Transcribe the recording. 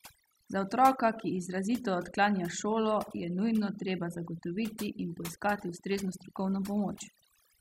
Za otroka, ki izrazito odklanja šolo, je nujno treba zagotoviti in poiskati ustrezno strokovno pomoč.